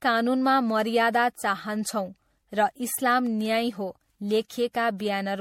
कानुनमा मर्यादा चाहन्छौँ' र 'इस्लाम न्याय हो' लेखिएका ब्यानर